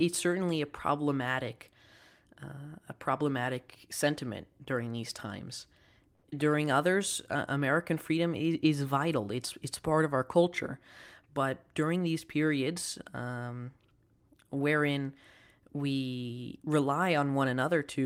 certainly a problematic uh, a problematic sentiment during these times. During others, uh, American freedom is, is, vital. It's it's part of our culture. But during these periods, um, wherein we rely on one another to